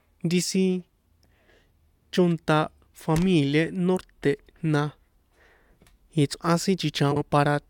ri sin chónta familié norte̱ na ichrꞌá sin chichaon para